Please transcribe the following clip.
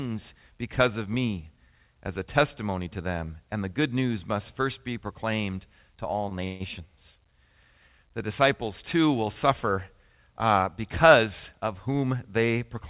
kings because of me as a testimony to them. And the good news must first be proclaimed to all nations. The disciples, too, will suffer uh, because of whom they